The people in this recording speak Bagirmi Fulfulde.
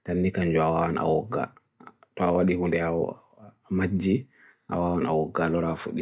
mo to waawdi?